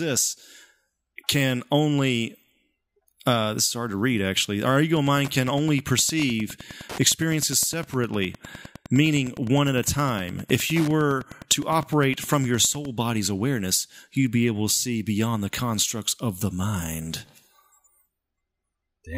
exists, can only, uh, this is hard to read actually, our ego mind can only perceive experiences separately, meaning one at a time. If you were to operate from your soul body's awareness, you'd be able to see beyond the constructs of the mind.